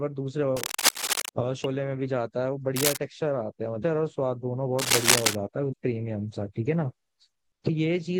दूसरे और शोले में भी जाता है वो बढ़िया टेक्सचर आते हैं मतलब टेक्सचर और स्वाद दोनों बहुत बढ़िया हो जाता है प्रीमियम सा ठीक है ना तो ये चीज